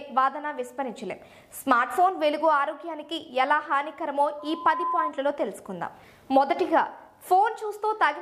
వాదన విస్మరించలేం smart phone వెలుగు ఆరోగ్యానికి ఎలా హానికరమో ఈ పది పాయింట్లలో తెలుసుకుందాం మొదటిగా ఫోన్ చూస్తూ